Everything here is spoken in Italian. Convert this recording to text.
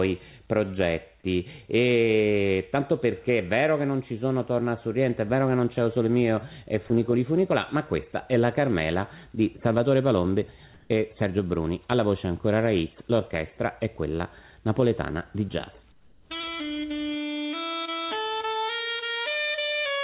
progetti. E tanto perché è vero che non ci sono Torna su Riente, è vero che non c'è O Sole Mio e Funicoli Funicola, ma questa è la Carmela di Salvatore Palombi e Sergio Bruni. Alla voce ancora Raiz, l'orchestra è quella napoletana di jazz.